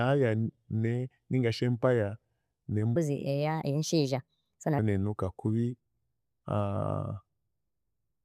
ne- ningashi empaya n'embuzi eya- ey'enshiija so nayo neenuuka kubi